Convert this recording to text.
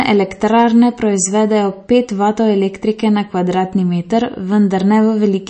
elektrarne proizvedejo pet vatov elektrike na kvadratni meter, vendar ne v Veliki